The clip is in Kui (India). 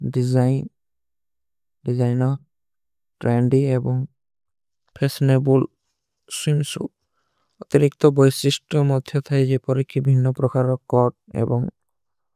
Designer trendy ଇଵାମ୍ବ। ଫୈନବୁଲ swimsuit ତେ ଵଶିଷ୍ଟ ମୁଖ୍ଯାତ୍ର ବିଭିନ ପ୍ରାକର ଏଵମ